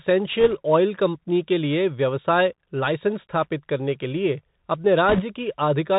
essential oil company के लिए व्यवसाय लाइसेंस स्थापित करने के लिए अपने राज्य की आधिकारिक